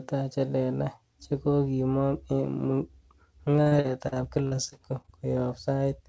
chelelach chegogimong' en mung'aret ab kila siku koyop sait